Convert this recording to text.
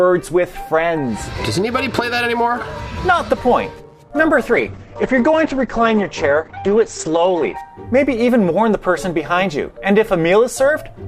Words with Friends? Does anybody play that anymore? Not the point. Number three, if you're going to recline your chair, do it slowly. Maybe even warn the person behind you. And if a meal is served,